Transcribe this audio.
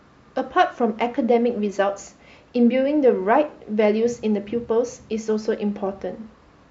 apart from academic results imbuing the right values in the pupils is also important